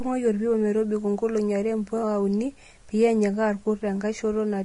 Tung'ai orpipa metobiko nkoling'I are mpaka uni peyie enyikaa irkurt enkae shoto natii